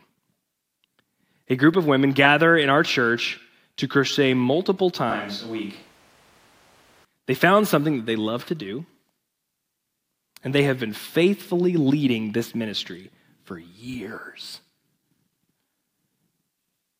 A group of women gather in our church to crochet multiple times a week. They found something that they love to do, and they have been faithfully leading this ministry for years.